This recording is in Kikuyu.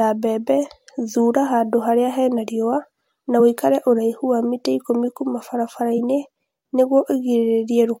mbembe, thuura handũ harĩa hena riũa, na ũikare ũraihu wa mita ikũmi kuuma barabara-inĩ nĩguo ũgirĩrĩrie